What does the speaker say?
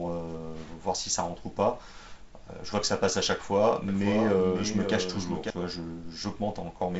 euh, voir si ça rentre ou pas. Euh, je vois que ça passe à chaque fois, mais euh, je me cache toujours. Tu vois, je- j'augmente encore mes